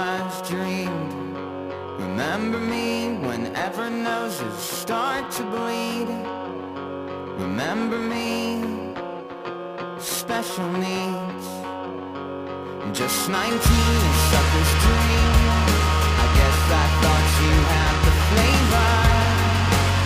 dreamed. Remember me whenever noses start to bleed. Remember me, special needs. Just 19, a sucker's dream.